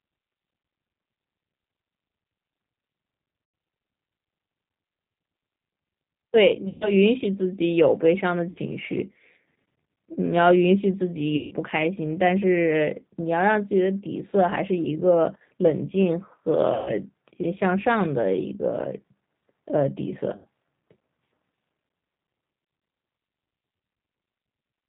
对，你允许自己有悲伤的情绪，你要允许自己不开心，但是你要让自己的底色还是一个冷静和呃向上的一个呃底色。